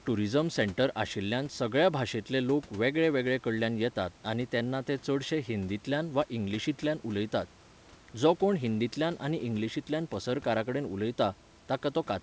Tourism centre आशिल्ल्यान सगळ्या भाशेंतले लोक वेगळे वेगळे कडल्यान येतात आनी तेन्ना ते चडशे हिंदीतल्यान वा इंग्लिशींतल्यान उलयतात. जो कोण हिंदीतल्यान आनी इंग्लिशींतल्यान पसरकाराकडेन उलयता, ताका तो